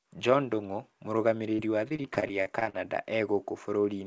Job Ndungu, mũrũgamĩrĩri wa thirikari ya Canada gũkũ bũrũri-inĩ